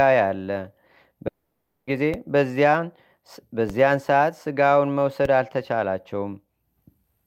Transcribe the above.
አለ። ጊዜ በዚያን በዚያን ሰዓት ስጋውን መውሰድ አልተቻላቸውም።